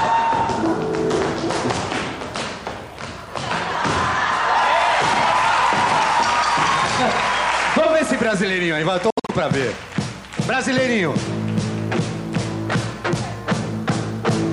Vamos ver esse brasileirinho aí, vai, tô louco pra ver. Brasileirinho.